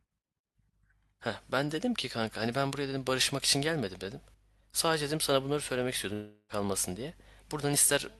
Heh, ben dedim ki kanka hani ben buraya dedim barışmak için gelmedim dedim. Sadece dedim sana bunları söylemek istiyordum kalmasın diye. Buradan ister